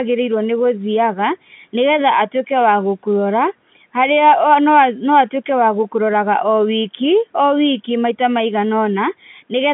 wagĩrĩirwo nĩ gũthiaga nĩgetha atũĩke wagũkũrora harĩano atũĩke wagũkũroraga owiki owiki maita maiga ona